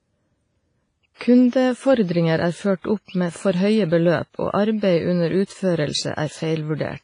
Kundefordringer er ført opp med for høye beløp, og arbeid under utførelse er feilvurdert.